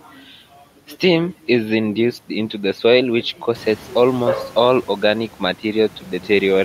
Steam is induced into the soil which causes almost all organic material to deteriorate.